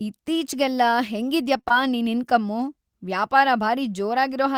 ಇತ್ತೀಚೆಗೆಲ್ಲ ಹೆಂಗಿದ್ಯಪ್ಪ ನಿನ್‌ ಇನ್ಕಮ್ಮು, ವ್ಯಾಪಾರ ಭಾರೀ ಜೋರಾಗಿರೋ